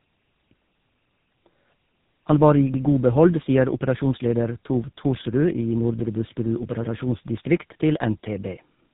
Han var i god behold, sier operasjonsleder Thov Thorsrud i Nordre Buskerud operasjonsdistrikt til NTB.